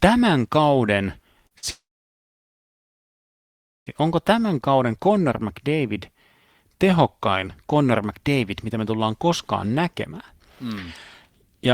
tämän kauden Sidney onko tämän kauden Connor McDavid tehokkain Connor McDavid, mitä me tullaan koskaan näkemään. Mm. Ja